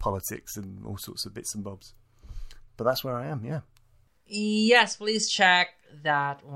politics and all sorts of bits and bobs. But that's where I am. Yeah. Yes, please check that